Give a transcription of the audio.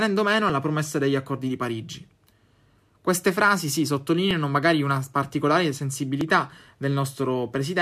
venendo meno alla promessa degli accordi di Parigi. Queste frasi sì sottolineano magari una particolare sensibilità del nostro presidente